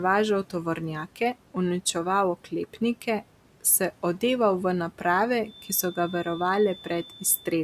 prevažal tovornjake, uničeval oklepnike, se odeval v naprave, ki so ga varovale pred izstrelki.